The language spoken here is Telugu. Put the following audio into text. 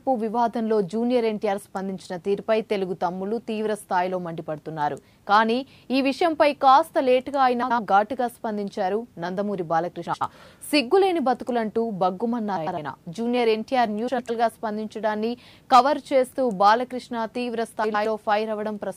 వివాదంలో జూనియర్ ఎన్టీఆర్ స్పందించిన తీరుపై తెలుగు తమ్ముళ్లు తీవ్ర స్థాయిలో మండిపడుతున్నారు కానీ ఈ విషయంపై కాస్త లేటుగా అయినా ఘాటుగా స్పందించారు నందమూరి బాలకృష్ణ సిగ్గులేని బతుకులంటూ బగ్గుమన్నారాయన జూనియర్ ఎన్టీఆర్ న్యూట్రల్ గా స్పందించడాన్ని కవర్ చేస్తూ బాలకృష్ణ తీవ్ర స్థాయిలో ఫైర్ అవ్వడం